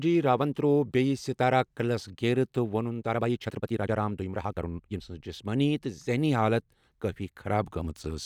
راون ترٛوو بیٚیہِ ستارہ قٕعلس گیرٕ، تہٕ ووٚنن تارابھایی چھترپتی راجارام دویم رہا كرن، ییٚمۍ سٕنٛز جِسمٲنی تہٕ ذہنی حالتھ کٲفی خراب گٔمٕژ ٲس